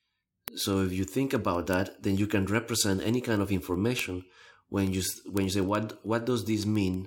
So if you think about that, then you can represent any kind of information when you, when you say, what, what does this mean